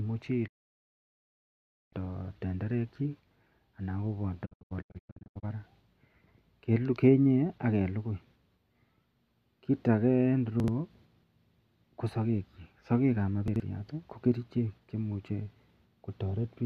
imuche tenderek chik anan kobata balaliot Nebo Barak kenyee agelugui kit age en ireyu ko sagek chik sagek chik ko kerchek cheimuche kotaret bik